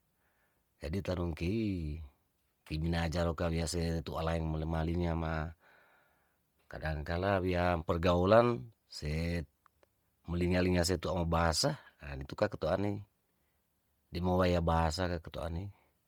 jadi tarung kei kiminajar no karowiasey tu alaeng molemalingnya ma kadangkala wiam pergaulan se mulinga linga se tu amu bahasa ahh dituka ketuane dimowaya bahasa ka ketuane.